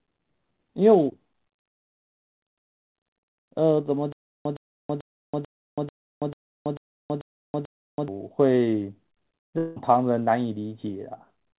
因为我呃，怎么我会让旁人难以理解啊。